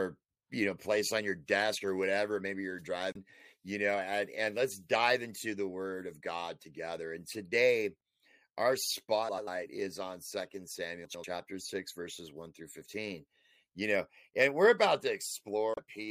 or you know place on your desk or whatever maybe you're driving you know and, and let's dive into the word of god together and today our spotlight is on Second Samuel chapter 6, verses 1 through 15. You know, and we're about to explore a piece